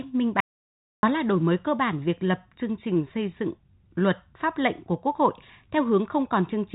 minh bạch. Đó là đổi mới cơ bản việc lập chương trình xây dựng luật pháp lệnh của Quốc hội theo hướng không còn chương